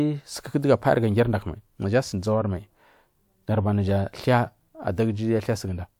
suku dugu a suri ga gari nda kumai zaun mal gaduban adaguju duja athai suguda